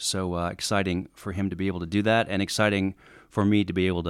So uh, exciting for him to be able to do that, and exciting for me to be able